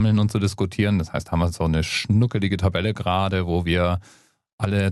und zu diskutieren. Das heißt, haben wir so eine schnuckelige Tabelle gerade, wo wir alle